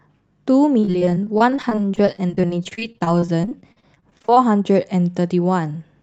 two million one hundred and twenty three thousand four hundred and thirty one